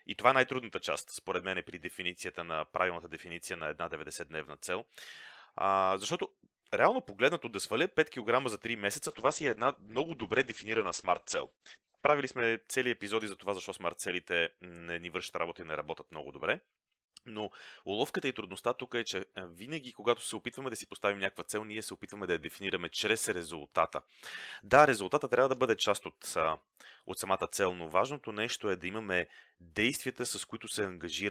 и това е най-трудната част, според мен, е при дефиницията на правилната дефиниция на една 90-дневна цел. А, защото реално погледнато да сваля 5 кг за 3 месеца, това си е една много добре дефинирана смарт цел. Правили сме цели епизоди за това, защо смарт целите не ни вършат работа и не работят много добре. Но уловката и трудността тук е, че е, винаги, когато се опитваме да си поставим някаква цел, ние се опитваме да я дефинираме чрез резултата. Да, резултата трябва да бъде част от, от самата цел, но важното нещо е да имаме действията, с които се ангажираме,